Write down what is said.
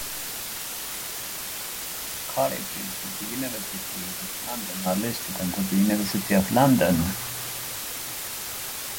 Colleges of the University of London are listed under the University of London.